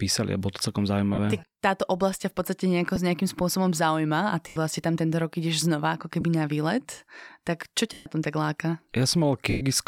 písali a bolo to celkom zaujímavé. Ty, táto oblasť v podstate nejako z nejakým nejakým spôsobom zaujíma a ty vlastne tam tento rok ideš znova ako keby na výlet, tak čo ťa na tom tak láka? Ja som mal Kyrgyzsko